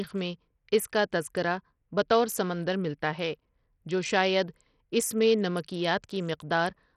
میں اس کا تذکرہ بطور سمندر ملتا ہے جو شاید اس میں نمکیات کی مقدار